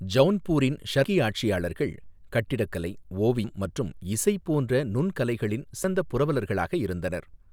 ஜௌன்பூரின் ஷர்கீ ஆட்சியாளர்கள் கட்டிடக்கலை, ஓவியம் மற்றும் இசை போன்ற நுண்கலைகளின் சிறந்த புரவலர்களாக இருந்தனர்.